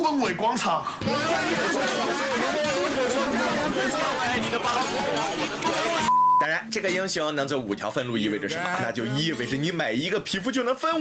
本伟广场。当然，这个英雄能做五条分路意味着什么？那就意味着你买一个皮肤就能分